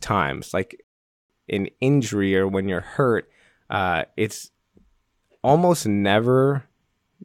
times, like an injury or when you're hurt, uh, it's almost never